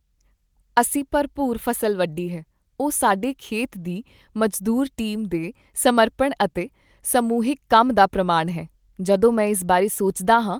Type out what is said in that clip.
ਅਸੀਂ ਭਰਪੂਰ ਫ਼ਸਲ ਵੱਢੀ ਹੈ, ਉਹ ਸਾਡੇ ਖੇਤ ਦੀ ਮਜ਼ਦੂਰ ਟੀਮ ਦੇ ਸਮਰਪਣ ਅਤੇ ਸਮੂਹਿਕ ਕੰਮ ਦਾ ਪ੍ਰਮਾਣ ਹੈ। ਜਦੋਂ ਮੈਂ ਇਸ ਬਾਰੇ ਸੋਚਦਾ ਹਾਂ